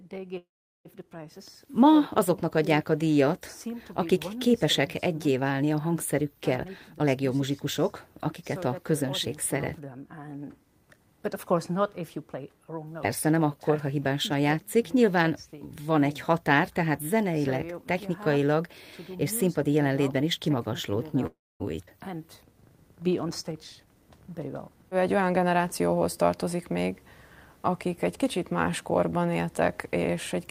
Ma azoknak adják a díjat, akik képesek egyé válni a hangszerükkel, a legjobb muzsikusok, akiket a közönség szeret. Persze nem akkor, ha hibásan játszik. Nyilván van egy határ, tehát zeneileg, technikailag és színpadi jelenlétben is kimagaslót nyújt. Ő egy olyan generációhoz tartozik még, akik egy kicsit más korban éltek, és egy